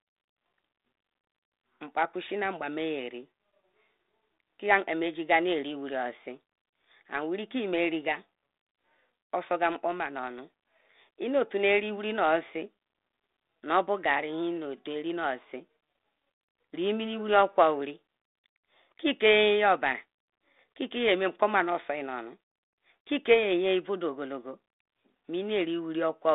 makeshi nu mgba meri rim eh ji ga nu eri wiri osisi amel wiri ki mey exiga asu gam mpkoma omi ehi nu etu o eri wiri osisi nu bu gar ehi tu o eri osisi eri mini wiri okuko wiri ki yi obara ki ke nye may apke ye budu ogologo may mkpe ma su onu ki ke ye budu egalogo may ehe eri mini wiri ekuko